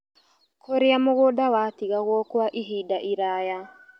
Kũrĩa mũgũnda watigagwo Kwa ihinda iraya